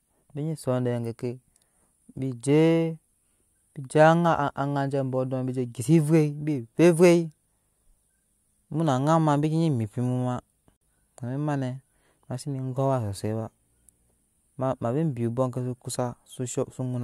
bi nyin son dege geke bijee bije anŋaa je bɔɔ dɔɔ bije gesa evei muna anja mu ma binyi mippim kuma ema nɛ ma zene go awa sosai ba mabe bii obɔɔk ke zu koza so ŋun